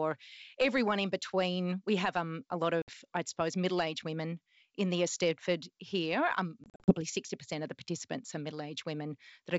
everyone in between. We have um, a lot of, I suppose, middle-aged women in the Eisteddfod here, um, like probably 60% of the participants are middle aged women that are